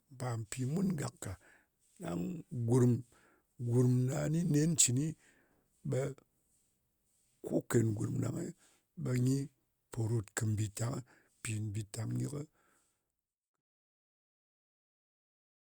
Ba mpì mun gak ka, ɗang mpì gurm ne gha ni nen cɨnɨ, ɓe ken gurm ɗang-e ɓe nyi pò ròt kɨ mbìtang. Mpì mbìtang nyɨ rit sosey.